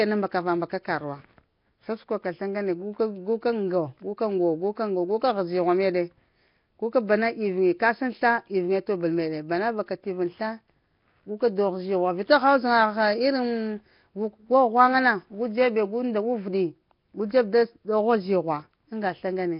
kena mbaka-va-mbaka ka karuwa sasəkwa sla ŋgane, guka ŋgo guka-ŋgo-guka ŋgo, guka pəsh zighwa meɗe guka ba iruŋi, ka saŋ sla wuŋ t'bəl meɗe, bana ba ka wuŋ t'sla, guka dogh zighwa vita haha uzaŋagha irin vuk ko ghwaŋa na, da dzebe gu nda uvuɗi, gu dzeb da ghwa zighwa ŋga sla ŋgane